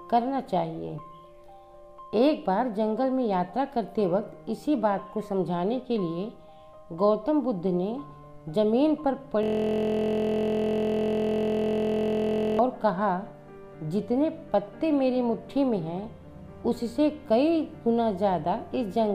करना चाहिए एक बार जंगल में यात्रा करते वक्त इसी बात को समझाने के लिए गौतम बुद्ध ने जमीन पर पड़े और कहा जितने पत्ते मेरी मुट्ठी में हैं उससे कई गुना ज़्यादा इस जंगल